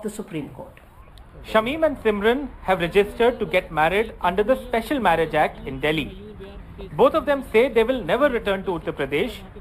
the Supreme Court. Shamim and Simran have registered to get married under the Special Marriage Act in Delhi. Both of them say they will never return to Uttar Pradesh